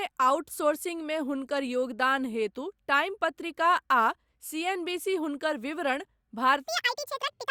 आउटसोर्सिंगमे हुनकर योगदान हेतु टाइम पत्रिका आ सीएनबीसी हुनकर विवरण 'भारतीय आईटी क्षेत्रक पिता